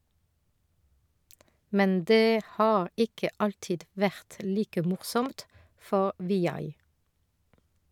Men det har ikke alltid vært like morsomt for Vijay.